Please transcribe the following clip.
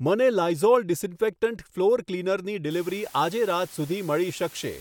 મને Lizol disinfectant floor ક્લિનરની delivery આજે રાત સુધી મળી શકશે?